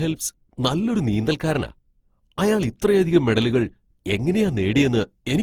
Phelps നല്ലൊരു നീന്തൽക്കാരനാ. അയാൾ ഇത്രയധികം മെഡലുകൾ എങ്ങനെയാ നേടിയേന്ന്